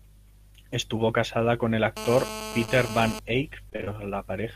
Estuvo casada con el actor Peter Van Eyck, pero la pareja